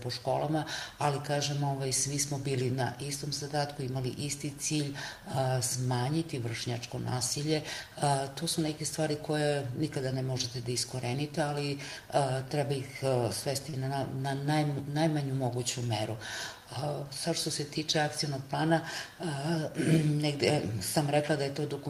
po školama, ali kažem, ovaj, svi smo bili na istom zadatku, imali isti cilj a, e, smanjiti vršnjačko nasilje. A, to su neke stvari koje nikada ne možete da iskorenite, ali a, e, treba ih a, e, svesti na, na naj, najmanju moguću meru. E, Sa što se tiče akcijnog plana, a, negde sam rekla da je to dokument